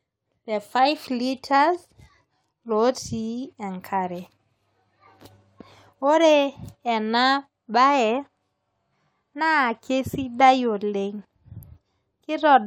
le five litres otii enkare, ore ena bae naa kesidai oleng. kitodolu